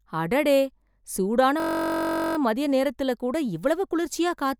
அடடே. சூடான மதிய நேரத்தில் கூட இவ்வளவு குளிர்ச்சியா காத்து